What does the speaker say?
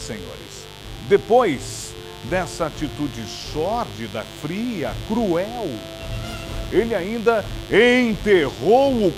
senhores, depois dessa atitude sórdida, fria, cruel, ele ainda enterrou o